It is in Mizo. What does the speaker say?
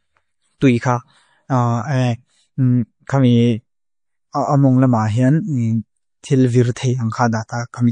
tui ka, kami among la maahen til virtei nan ka data.